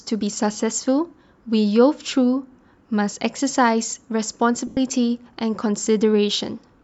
to be successful we youths too must exercise responsibility and consideration